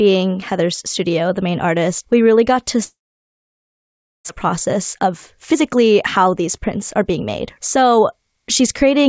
being Heather's studio, the main artist, we really got to process of physically how these prints are being made. So she's creating